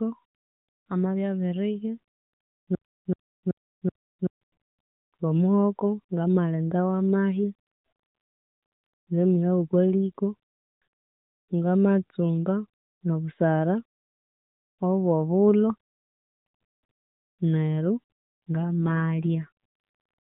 amabya abirihya, omuhoko, ngamalindawu amahya, namiha w'okwa liko, ngamatsumba n'obusara obw'obulho, neryo ngamalya.